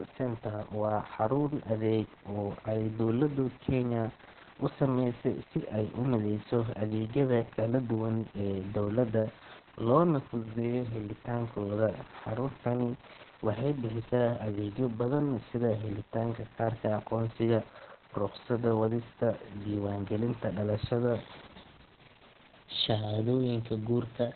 centre xarun adeeg oo ay dowladdu kenya u samaysay si ay u mideyso adeegyada kala duwan ee dawladda loo na fududeeyo helitaankooda xaruntani waxay bixisaa adeegyo badan sida helitaanka kaarka aqoonsiga ruqsadda wadista diiwaangelinta dhalashada shahaadooyinka guurka